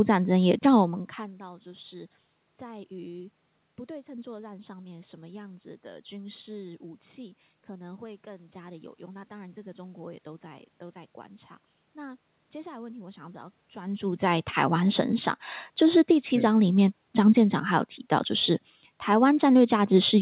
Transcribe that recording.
战争也让我们看到，就是在于不对称作战上面，什么样子的军事武器可能会更加的有用。那当然，这个中国也都在都在观察。那接下来问题，我想要比较专注在台湾身上，就是第七章里面张舰长还有提到，就是。台湾战略价值是